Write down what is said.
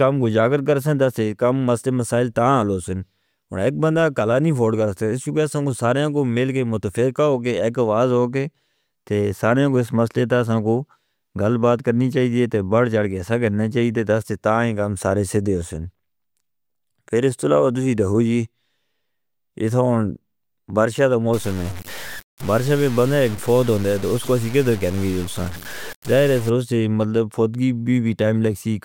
کام کو جاگر کر سن دا سے اس کام مسئلہ مسائل تاں آلو سن اور ایک بندہ کالا نہیں پھوڑ کر سکتے۔ اس شبہ سن کو سارے ان کو مل کے متفقہ ہو کے ایک آواز ہو کے سارے ان کو اس مسئلے تاں سن کو گل بات کرنی چاہی دی ہے تے بڑھ چڑھ کے ایسا کہنا چاہی دی ہے تے دس تائیں کام سارے سدھے ہو سن۔ پھر اس طرح عدوی دھو جی یہ توں بارشہ دا موسم ہے بارشہ بھی بندہ ایک پھوڑ ہوندہ ہے تو اس کو اسی کہہ تو کہنگے یلسن ظاہرے فرستے مطلب پھوڑ گی بھی ٹائم لگ سی